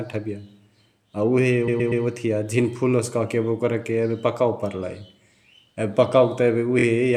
हबिय । अ उहे ओथिया झिन फुलोस कहके एबे ओकरके एबे पकवे परलई । एबे पकओके त एबे उहे